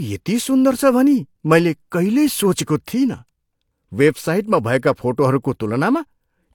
यति सुन्दर छ भनी मैले कहिल्यै सोचेको थिइनँ। वेबसाइटमा भएका फोटोहरूको तुलनामा